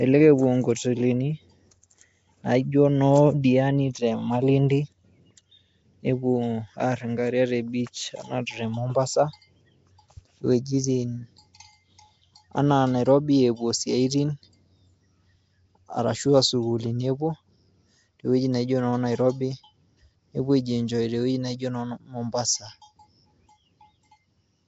elelek epuo nkotelini naijo noo diani te malindi nepuo aar nkariak te beach. Ashu te Mombasa iwuejitin anaa Nairobi epuo isiatin arashu aa sukulini epuo ,.ewueji naijo noo Nairobi nepuo aijienjoy tewueji naijo noo Mombasa .